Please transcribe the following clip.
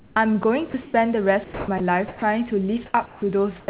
I'm going to spend the rest of my life trying to live up to those